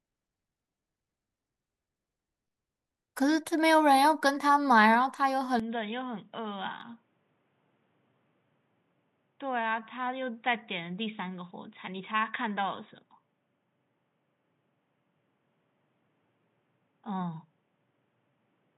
可是这没有人要跟他买，然后他又很冷又很饿啊。对啊，他又再点了第三个火柴，你猜他看到了什么？嗯